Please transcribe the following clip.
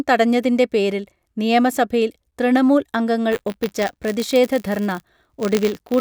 തടഞ്ഞതിൻറെ പേരിൽ നിയമസഭയിൽ തൃണമൂൽ അംഗങ്ങൾ ഒപ്പിച്ച പ്രതിഷേധ ധർണ ഒടുവിൽ